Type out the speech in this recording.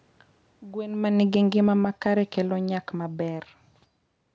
gwen ma nigi ngima makare kelo nyak maber.